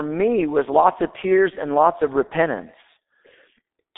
me was lots of tears and lots of repentance,